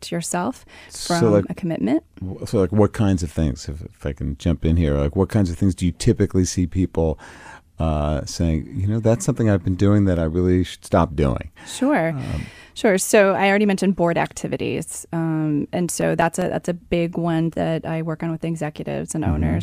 yourself from so like, a commitment. So, like, what kinds of things, if, if I can jump in here, like, what kinds of things do you typically see people? Uh, saying, you know, that's something I've been doing that I really should stop doing. Sure. Um, Sure. So I already mentioned board activities, um, and so that's a that's a big one that I work on with executives and mm-hmm. owners.